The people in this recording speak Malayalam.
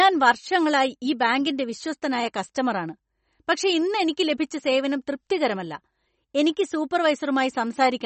ഞാൻ വർഷങ്ങളായി ഈ ബാങ്കിന്‍റെ വിശ്വസ്തനായ കസ്റ്റമറാണ്, പക്ഷേ ഇന്ന് എനിക്ക് ലഭിച്ച സേവനം തൃപ്തികരമല്ല. എനിക്ക് സൂപ്പർവൈസറുമായി സംസാരിക്കക്കണം